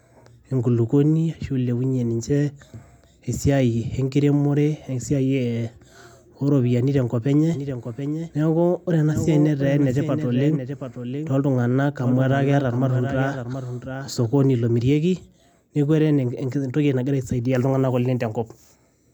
enkulukuoni, ashu ilepunye ninche, esiai enkiremore, esiai oropiyiani tenkop enye. Neeku ore enasiai netaa enetipat oleng',toltung'anak, amu etaa keeta irmatunda osokoni lomirieki, neku etaa entoki nagira aisaidia iltung'anak oleng' tenkop.